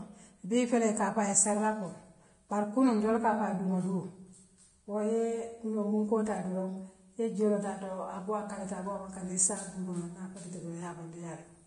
bii ifelee ikaa faayee serelaako bare kunuŋ ntool kaa faayee duumandoo woo yee yewoo muŋkoo taa doroŋ ye jiwoo le taa doroŋ a boo akandia doroŋ kaa niissaal duŋ konooto naa tabita doroŋ yaa bondi yaa.